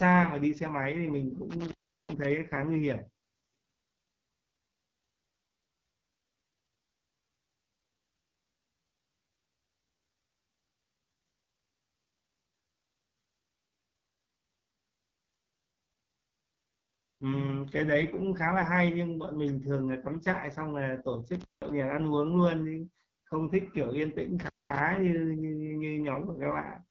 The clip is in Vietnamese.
xa mà đi xe máy thì mình cũng thấy khá nguy hiểm Ừm, cái đấy cũng khá là hay nhưng bọn mình thường là cắm trại xong là tổ chức nhẹt ăn uống luôn chứ không thích kiểu yên tĩnh phá như như như nhóm của các bạn